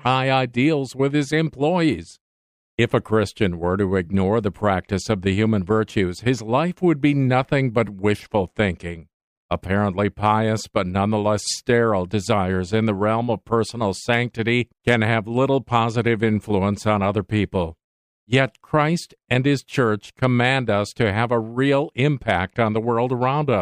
high ideals with his employees? If a Christian were to ignore the practice of the human virtues, his life would be nothing but wishful thinking. Apparently pious but nonetheless sterile desires in the realm of personal sanctity can have little positive influence on other people. Yet Christ and His Church command us to have a real impact on the world around